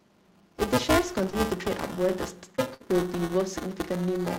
if the shares continue to trade upward the stake will be worth significantly more